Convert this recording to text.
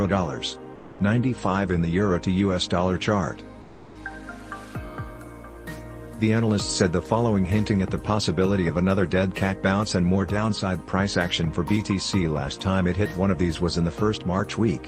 $0.95 in the euro to US dollar chart. The analyst said the following hinting at the possibility of another dead cat bounce and more downside price action for BTC last time it hit one of these was in the first March week.